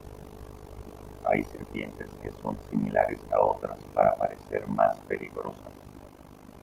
Hay serpientes que son similares a otras para parecer más peligrosas.